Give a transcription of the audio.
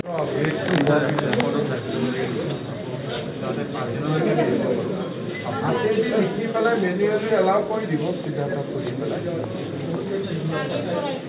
শিকি পেলাই manually allow কৰি দিব সিদ্ধান্ত কৰি পেলাই